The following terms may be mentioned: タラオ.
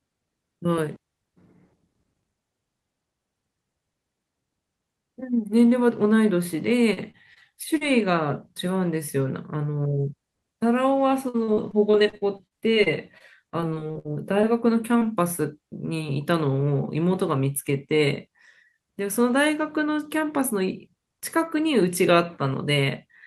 はい。うん年齢は同い年で、種類が違うんですよ。なあの、タラオはその保護猫って、あの、大学のキャンパスにいたのを妹が見つけて、で、その大学のキャンパスのい近くにうちがあったので、